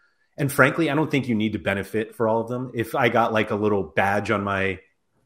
And frankly, I don't think you need to benefit for all of them. If I got like a little badge on my